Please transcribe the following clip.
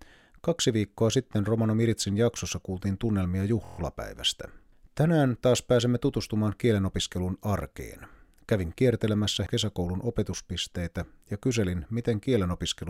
Kaksi viikkoa sitten Romano Miritsin jaksossa kuultiin tunnelmia juhlapäivästä. Tänään taas pääsemme tutustumaan kielenopiskelun arkeen. Kävin kiertelemässä kesäkoulun opetuspisteitä ja kyselin, miten kielenopiskelu